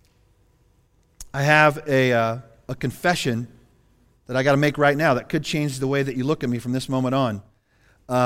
I have a, uh, a confession that I got to make right now that could change the way that you look at me from this moment on.